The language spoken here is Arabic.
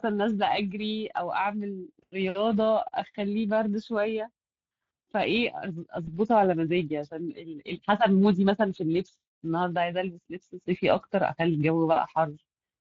نازله اجري او اعمل رياضه اخليه برد شويه فايه أز- اظبطه على مزاجي عشان ال- ال- حسب مودي مثلا في اللبس النهارده عايزه البس لبس صيفي اكتر اخلي الجو بقى حر